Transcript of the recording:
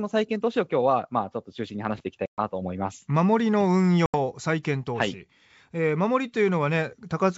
の債券投資を今日は、まあ、ちょっと中心に話していきたなと思います。守りの運用、債券投資。はいえー、守りというのはね、高